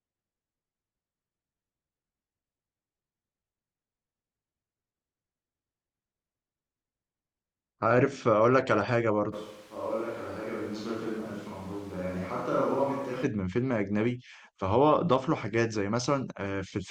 عارف اقول لك على حاجه برضو اقول لك على حاجه بالنسبه لفيلم الف مبروك ده يعني حتى لو هو متاخد من فيلم اجنبي فهو ضاف له حاجات زي مثلا آه، في